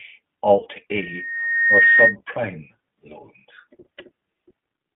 Alt-A or subprime loans.